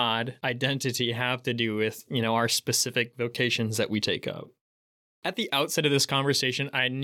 God identity have to do with, you know, our specific vocations that we take up? At the outset of this conversation, I